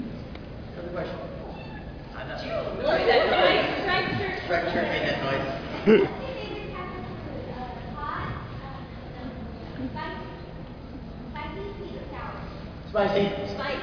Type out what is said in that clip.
Spicy. Spicy